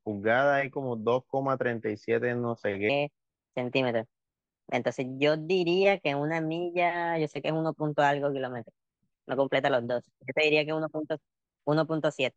pulgadas y como dos coma treinta y siete no sé qué centímetros. Entonces yo diría que en una milla, yo sé que es uno punto algo kilómetros. No completa los dos. Yo te diría que uno uno uno punto punto siete,